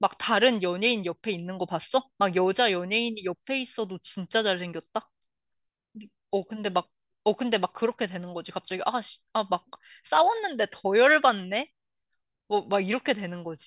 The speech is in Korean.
막 다른 연예인 옆에 있는 거 봤어? 막 여자 연예인이 옆에 있어도 진짜 잘생겼다? 어, 근데 막, 어, 근데 막 그렇게 되는 거지. 갑자기, 아, 씨, 아, 막 싸웠는데 더 열받네? 뭐, 막 이렇게 되는 거지.